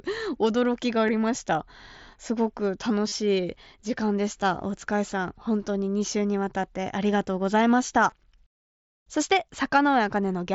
驚きがありました。すごく楽しい時間でした。大塚さん、本当に2週にわたってありがとうございました。そして、坂上茜のギ